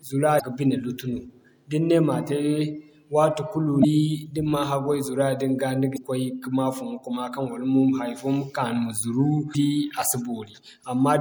zuraa ga bine lutu no. Da ni ne ma te watukul di da ni man hagway zuradin ga ni ka'koy ka ma fun kwama kaŋ wala mo ma hay'fo ma ka ma zuru, di a si boori. Amma